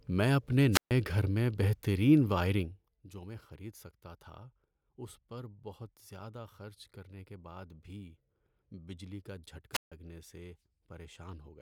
میں اپنے نئے گھر میں بہترین وائرنگ جو میں خرید سکتا تھا، اس پر بہت زیادہ خرچ کرنے کے بعد بھی بجلی کا جھٹکا لگنے سے پریشان ہو